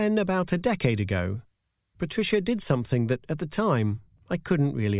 Then, about a decade ago, Patricia did something that at the time I couldn't really